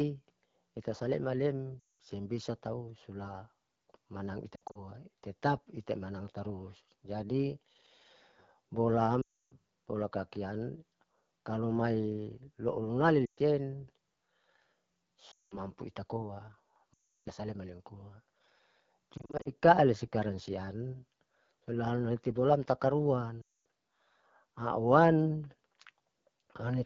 itasale male seng bisa tau sulamanang itakoa, tetap itaimenang tarus jadi bolaam bolakakian kalo main loun lalisiem sulamampu itakoa, itasaleman loikoa cuma ikaali sikaran siam sulaiti bolaam takaruan auwan